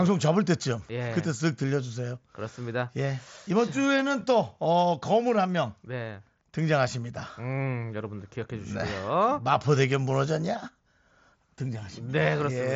방송 접을 때쯤. 예. 그때 쓱 들려주세요. 그렇습니다. 예. 이번 주에는 또, 어, 거물 한 명. 네. 등장하십니다. 음, 여러분들 기억해 네. 주시고요. 네. 마포대교 무너졌냐? 등장하십니다. 네, 그렇습니다.